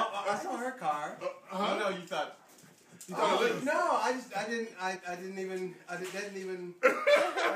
uh, I saw her car. Uh, huh? No, no, you thought. You thought oh. was, no, I just I didn't I, I didn't even I didn't even I